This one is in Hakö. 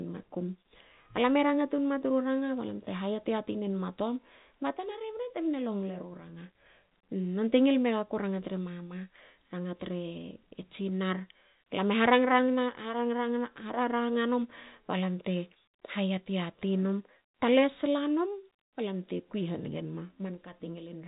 makum. alam e ranga tun ma tru ranga balam te ha yat yati nenma toam. tana rebna temne longle ru ranga. nonte ngil megaku ranga tre mama. ranga tre tsinar. lam e ha rangranga ha rangranga num balam teha yat yati num. talesla num balam te kui hangenma manka te ngilin